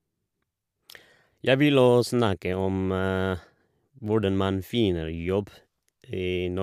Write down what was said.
Jeg vil å snakke om hvordan man finner jobb i